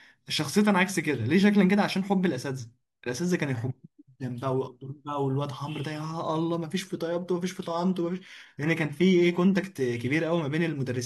شخصيا عكس كده ليه شكلا كده عشان حب الاساتذه الاساتذه كانوا يحبوني جدا بقى ويقدروني بقى والواد حمر ده يا الله ما فيش في طيبته ما فيش في طعامته ما فيش لان كان في ايه كونتاكت كبير قوي ما بين المدرسين